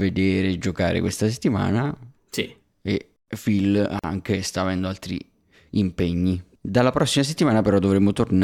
vedere giocare questa settimana. Sì. E Phil anche sta avendo altri impegni. Dalla prossima settimana però dovremo